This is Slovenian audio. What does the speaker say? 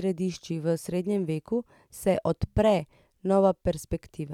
središči v srednjem veku se odpre nova perspektiva.